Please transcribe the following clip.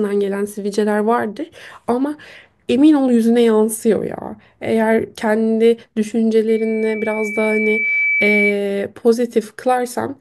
gelen sivilceler vardır. Ama emin ol yüzüne yansıyor ya. Eğer kendi düşüncelerini biraz daha hani e, pozitif kılarsan